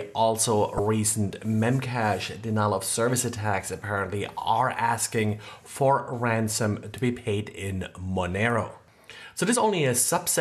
Also, recent Memcache denial of service attacks apparently are asking for ransom to be paid in Monero. So this is only a subset